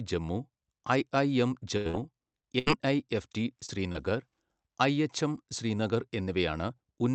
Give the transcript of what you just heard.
Jammu, IIM Jammu, NIFT Srinagar, IHM Srinagar എന്നിവയാണ്